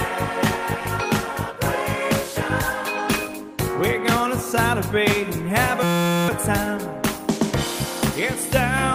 Celebration We're gonna celebrate and have a time it's that